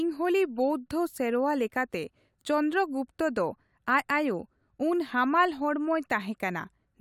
ᱥᱤᱝᱦᱚᱞᱤ ᱵᱳᱣᱫᱷᱚ ᱥᱮᱨᱣᱟ ᱞᱮᱠᱟᱛᱮ, ᱪᱚᱱᱫᱨᱚᱜᱩᱯᱛᱚ ᱫᱚ ᱟᱡ ᱟᱭᱳ ᱩᱱ ᱦᱟᱢᱟᱞ ᱦᱚᱲᱢᱚᱭ ᱛᱟᱦᱮ ᱠᱟᱱᱟ